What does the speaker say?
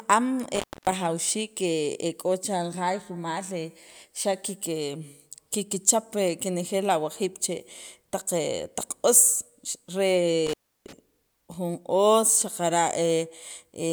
am rajawxiik he k'o chal jaay rimal xa' kiki he kikchap kenejeel li awajiib', che taq os, re jun os, xaqara' he he